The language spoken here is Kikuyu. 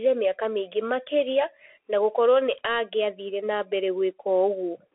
mĩaka mĩingĩ makĩria, no gukorwo nĩ angĩathire nambere gũĩka ũguo.